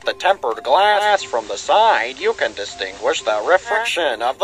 the tempered glass from the side, you can distinguish the refraction of the...